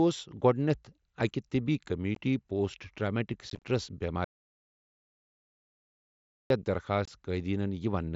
اوس گۄڈٕنیتھ أکہِ طِبی کُمِٹی پوسٹ ٹرامیٹک سٹریس بٮ۪مارِ دَرخاست قایدیٖنن یہِ وننہٕ